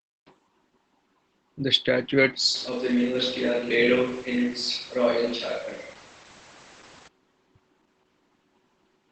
The statutes of the University are laid out in its Royal Charter.